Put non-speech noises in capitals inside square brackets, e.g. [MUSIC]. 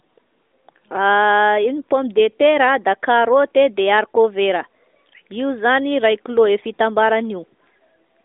[HESITATION] a [HESITATION] ino pomme de terra, da karôte, da arikovera, [HESITATION] io zany ray kilo e fitambaran'io.